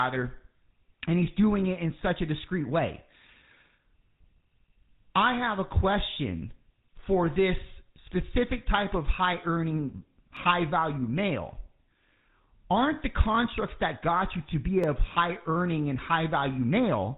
rather and he's doing it in such a discreet way. I have a question for this specific type of high earning, high value male. Aren't the constructs that got you to be of high earning and high value male